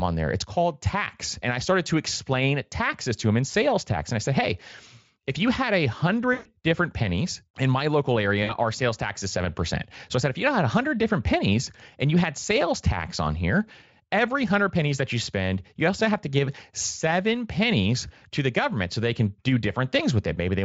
on there. It's called tax. And I started to explain taxes to him in sales tax. And I said, hey, if you had a hundred different pennies in my local area, our sales tax is 7%. So I said, if you had a hundred different pennies and you had sales tax on here, Every 100 pennies that you spend, you also have to give seven pennies to the government so they can do different things with it. Maybe they